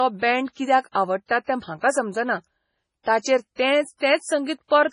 तो बँड कित्याक आवडटा तें म्हाका समजना. ताचेर तेंच तेंच संगीत परतें